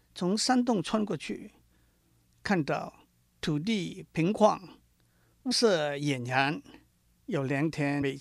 从山洞穿过去，看到土地平旷，屋舍俨然，有良田美